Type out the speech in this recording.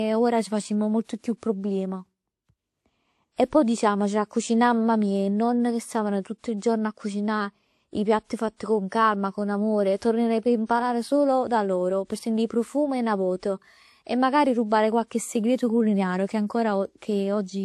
E ora c' facimm molti chiù problem. E pò diciamocelo, a cucinà 'e mamm, 'e nonne che stavano tutt il giorno a cucinà, 'e piatti fatti con calma, con amore, tornerei per imparare solo da loro. P' sentì 'e profum 'e 'na vot. E magari rubare qualche segreto culinario che oggi